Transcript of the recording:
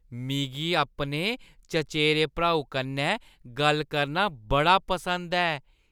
मिगी अपने चचेरे भ्राऊ कन्नै गल्ल करना बड़ा पसंद ऐ